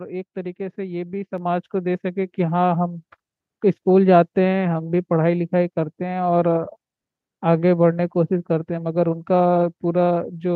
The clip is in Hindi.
एक तरीके से ये भी समाज को दे सके कि हाँ हम स्कूल जाते हैं हम भी पढ़ाई लिखाई करते हैं और आगे बढ़ने की कोशिश करते हैं मगर उनका पूरा जो